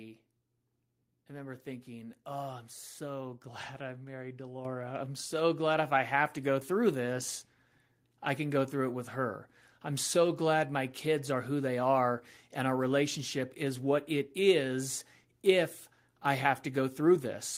I remember thinking, oh, I'm so glad I'm married to Laura. I'm so glad if I have to go through this, I can go through it with her. I'm so glad my kids are who they are and our relationship is what it is if I have to go through this.